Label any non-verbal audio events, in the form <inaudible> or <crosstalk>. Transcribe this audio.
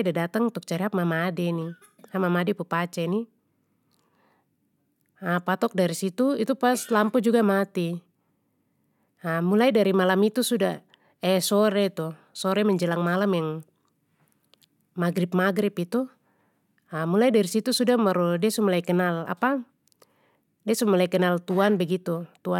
de datang untuk cari ap mamade ni, ha mamade pu pace ni. Ha patok dari situ itu pas lampu juga mati. Ha mulai dari malam itu sudah eh sore tu, sore menjelang malam yang maghrib maghrib itu, ah mulai dari situ sudah baru de su mulai kenal <hesitation> de su mulai kenal tuan begitu